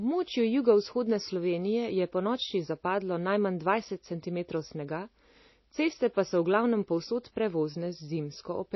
območju jugovzhodne Slovenije je ponoči zapadlo najmanj dvajset centimetrov snega, ceste pa so v glavnem povsod prevozne z zimsko